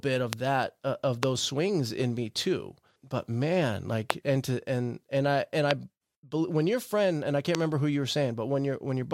bit of that uh, of those swings in me too. But man, like, and to and and I and I when your friend and I can't remember who you were saying, but when your when your